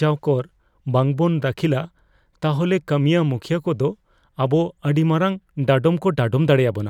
ᱟᱨᱡᱟᱣ ᱠᱚᱨ ᱵᱟᱝ ᱵᱚᱱ ᱫᱟᱹᱠᱷᱤᱞᱟ, ᱛᱟᱦᱚᱞᱮ ᱠᱟᱹᱢᱤᱭᱟᱹ ᱢᱩᱠᱷᱭᱟᱹ ᱠᱚᱫᱚ ᱟᱵᱚ ᱟᱹᱰᱤ ᱢᱟᱨᱟᱝ ᱰᱟᱰᱚᱢ ᱠᱚ ᱰᱟᱰᱚᱢ ᱫᱟᱲᱮᱭᱟᱵᱚᱱᱟ